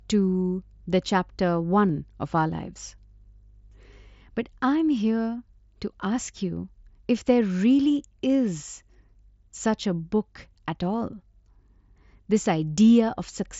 to the chapter 1 of our lives. But I'm here to ask you if there really is such a book at all. This idea of